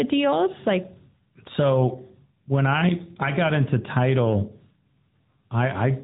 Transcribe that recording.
deals? Like, so when I I got into title, I I,